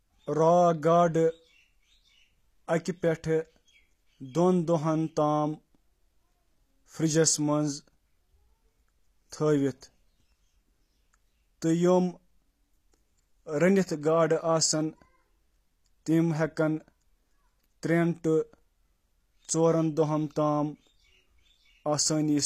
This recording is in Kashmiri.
drug administration ,F D A ,چھُ خریدٲری پتہٕ دۄن دۄہَن انٛدر انٛدر تازٕ گاڈٕ کھٮ۪نٕچ سفارش